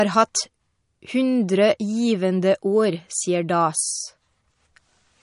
hatt 100 givende år , sier Das.